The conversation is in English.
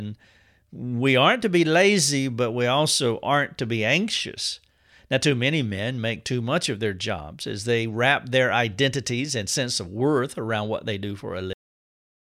And we aren't to be lazy, but we also aren't to be anxious. Now, too many men make too much of their jobs as they wrap their identities and sense of worth around what they do for a